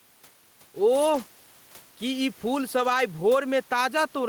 ओह! की ई फूल सब आइ भोरमे ताजा